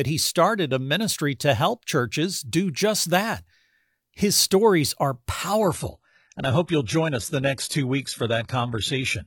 he started a ministry to help churches do just that. His stories are powerful, and I hope you'll join us the next two weeks for that conversation.